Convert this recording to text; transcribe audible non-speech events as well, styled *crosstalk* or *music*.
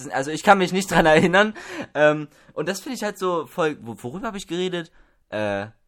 es nicht. Also ich kann mich nicht *laughs* dran erinnern. Ähm, und das finde ich halt so voll. Worüber habe ich geredet? Äh,